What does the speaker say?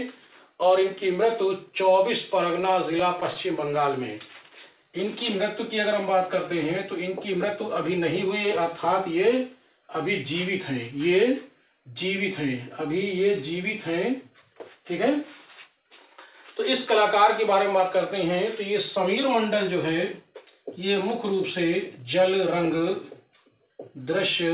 और इनकी मृत्यु चौबीस परगना ज़िला पश्चिम बंगाल में इनकी मृत्यु की अगर हम बात करते हैं तो इनकी मृत्यु अभी नहीं हुई अर्थात ये अभी जीवित हैं ये जीवित हैं अभी ये जीवित हैं ठीक है तो इस कलाकार के बारे में बात करते हैं तो ये समीर मंडल जो है ये मुख्य रूप से जल रंग दृश्य